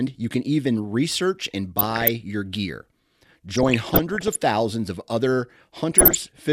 you can even research and buy your gear. Join hundreds of thousands of other hunters,